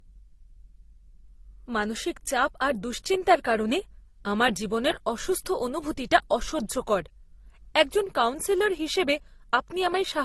মানসিক চাপ আর দুশ্চিন্তার কারণে আমার জীবনের অসুস্থ অনুভূতিটা অসহ্যকর; একজন কাউন্সিলর হিসেবে আপনি আমায়